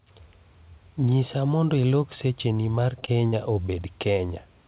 nyisa mondo ilok secheni mar Kenya obed mar Kenya